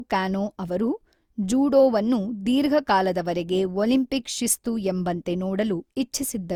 Kano ಅವರು ಜೂಡೋವನ್ನು ದೀರ್ಘಕಾಲದವರೆಗೆ ಒಲಿಂಪಿಕ್ ಶಿಸ್ತು ಎಂಬಂತೆ ನೋಡಲು ಇಚ್ಛಿಸಿದ್ದರು.